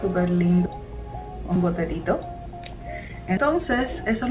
súper lindo. Es un botelito. Entonces, eso es